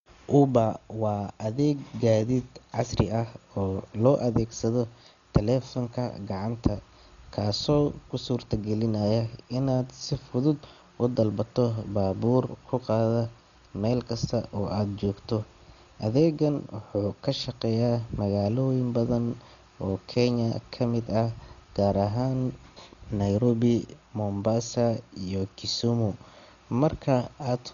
Uber waa adeeg gaadiid casri ah oo loo adeegsado taleefanka gacanta, kaasoo kuu suurtagelinaya inaad si fudud u dalbato baabuur ku qaada meel kasta oo aad joogto. Adeeggan wuxuu ka shaqeeyaa magaalooyin badan oo Kenya ka mid ah, gaar ahaan Nairobi, Mombasa, iyo Kisumu. Marka aad